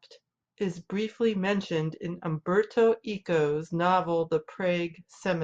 is briefly mentioned in Umberto Eco's novel "The Prague